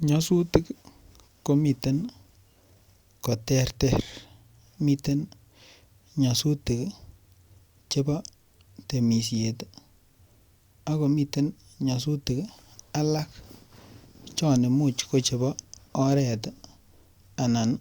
Nyosutik komiten koterter miten nyosutik chebo temishet akomiten nyosutik alak chon imuuch ko chebo oret anan